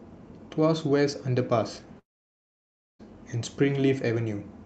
Tuas West Underpass and Springleaf Avenue